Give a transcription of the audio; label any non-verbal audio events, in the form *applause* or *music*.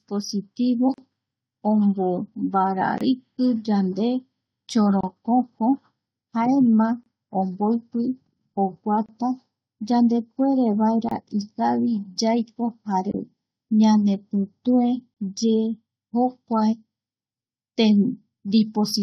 dispositivo ombombaraiki yande chorokoko jaema omboipi oguata yandepuere vaera ikavi yaiko jare ñanepitueye jokua *hesitation*